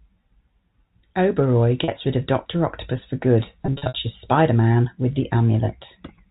Oberoi gets rid of Doctor Octopus for good and touches Spider-Man with the amulet.